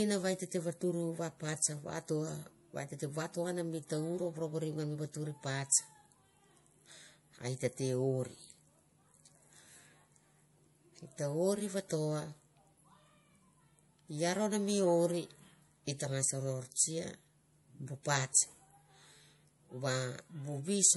va e tete vatur pats vato va a e tete vatoan mi ta- u rourouvariu ngan mi vatur pats. a tete oir vato. iaron mi oir i ta ngas rortsia bu vius